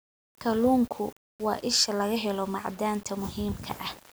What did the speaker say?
Kalluunku waa isha laga helo macdanta muhiimka ah.